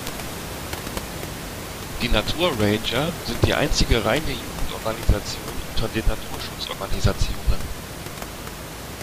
Die Natur-Ranger sind die einzige reine Jugendorganisation unter den Naturschutzorganisationen.